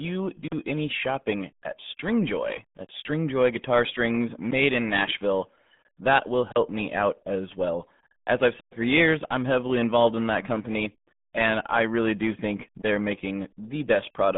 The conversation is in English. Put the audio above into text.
you do any shopping at Stringjoy, that's Stringjoy guitar strings made in Nashville, that will help me out as well. As I've said for years, I'm heavily involved in that company, and I really do think they're making the best products